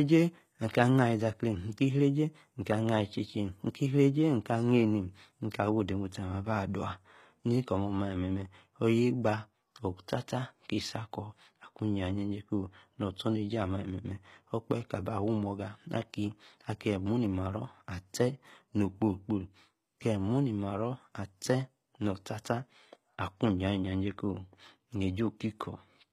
riji- Maa, naa-alim ziclean, ikim reji ikim anim ene, mee reji maa nim alichichim, oro kii akwa